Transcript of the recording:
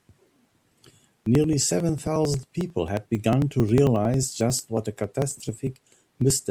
Nearly seven thousand people had begun to realise just what a catastrophic mistake